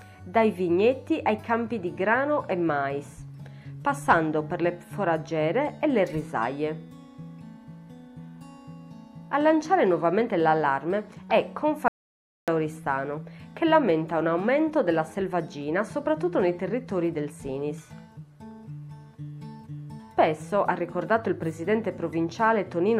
dai vigneti ai campi di grano e mais, passando per le foraggere e le risaie. A lanciare nuovamente l'allarme è Confagricoltura Oristano, che lamenta un aumento della selvaggina soprattutto nei territori del Sinis. Spesso, ha ricordato il presidente provinciale Tonino